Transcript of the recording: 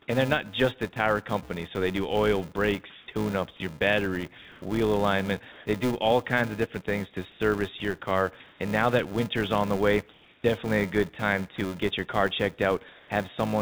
and they're not just a tire company. So they do oil, brakes, tune ups, your battery, wheel alignment. They do all kinds of different things to service your car. And now that winter's on the way, it's definitely a good time to get your car checked out, have someone